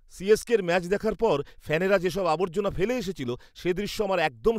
সি.এস.কের match দেখার পর ফ্যানেরা যেসব আবর্জনা ফেলে এসেছিল, সে দৃশ্য আমার একদম